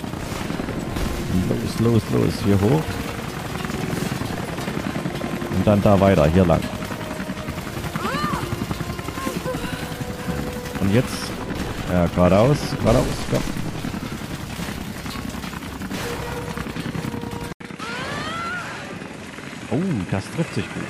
Los, los, los. Hier hoch. Und dann da weiter, hier lang. Und jetzt? Ja, geradeaus, geradeaus, komm. Oh, das trifft sich gut.